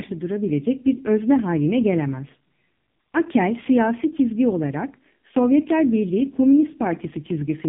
karşı durabilecek bir özne haline gelemez. Akel siyasi çizgi olarak Sovyetler Birliği Komünist Partisi çizgisini